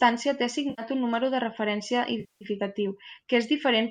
instància té assignat un número de referència identificatiu, que és diferent per